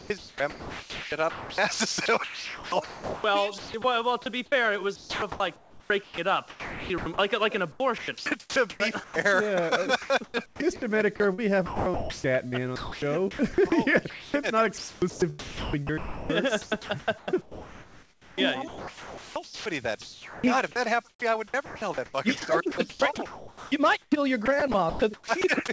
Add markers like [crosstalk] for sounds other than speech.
his grandmother fished shit out of his ass. [laughs] Is that what you're telling me? Well, well, well. To be fair, it was more of like breaking it up for easy room, like like an abortion. [laughs] to, to, be fair, yeah. [laughs] Uh, to be Mr. Metokur, we have our own scat man on the show. Oh, yeah, it's not exclusive to you and your universe. yeah, who would, who would, tell somebody that story? God, if that happened to me, I would never tell that fucking story. you might kill your grandma so that she.